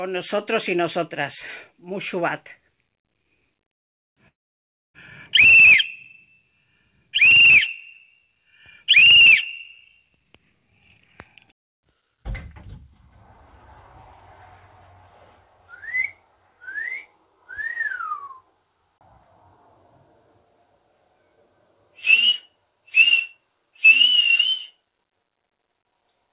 con nosotros y nosotras. mushubat.